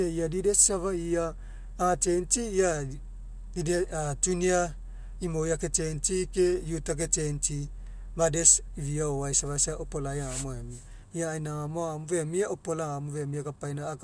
ia leaders safa aga changei ia a junior imoi ake changei ke youth ake changei mothers ifiao o'oae safa opolai agaomo agemia ia gaina agao agaomo femia opola agaomo femia kapaina